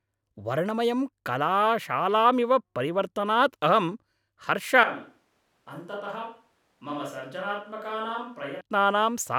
वर्णमयं कलाशालामिव परिवर्तनात् अहं हर्षामि अन्ततः मम सर्जनात्मकानां प्रयत्नानां